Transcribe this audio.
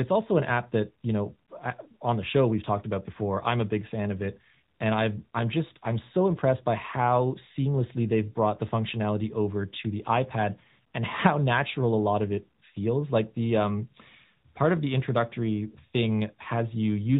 it's also an app that you know on the show we've talked about before. I'm a big fan of it, and I've, I'm just I'm so impressed by how seamlessly they've brought the functionality over to the iPad and how natural a lot of it feels. Like the um, part of the introductory thing has you using